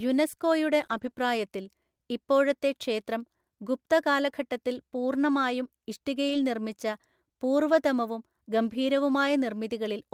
യുനെസ്കോയുടെ അഭിപ്രായത്തിൽ, ഇപ്പോഴത്തെ ക്ഷേത്രം ഗുപ്ത കാലഘട്ടത്തിൽ പൂർണ്ണമായും ഇഷ്ടികയിൽ നിർമ്മിച്ച പൂര്‍വതമവും ഗംഭീരവുമായ നിർമ്മിതികളിൽ